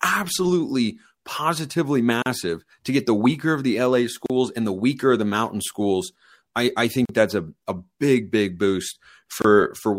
absolutely, positively massive to get the weaker of the LA schools and the weaker of the mountain schools. I, I think that's a, a big big boost for for